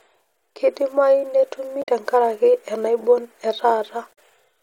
kidimayu nitumi tenkaraki enaibon etaata